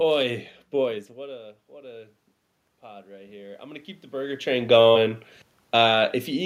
Oi, boys, what a what a pod right here. I'm gonna keep the burger train going. Uh, if you